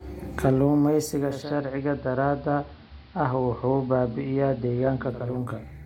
Kalluumeysiga sharci darrada ah wuxuu baabi'iyaa deegaanka kalluunka.